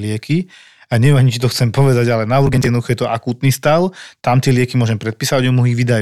lieky. A neviem, či to chcem povedať, ale na urgente jednoducho je to akútny stav, tam tie lieky môžem predpísať, oni mu ich vydajú,